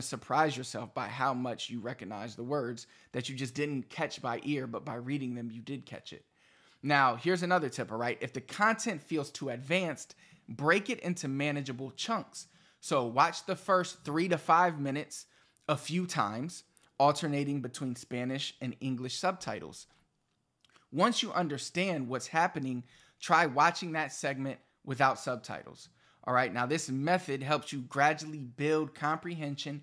surprise yourself by how much you recognize the words that you just didn't catch by ear, but by reading them, you did catch it. Now, here's another tip, all right? If the content feels too advanced, break it into manageable chunks. So watch the first three to five minutes a few times, alternating between Spanish and English subtitles. Once you understand what's happening, try watching that segment without subtitles. All right, now this method helps you gradually build comprehension